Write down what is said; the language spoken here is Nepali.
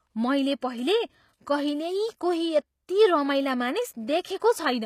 मैले पहिले कहिल्यै कोही यति रमाइला मानिस देखेको छैन!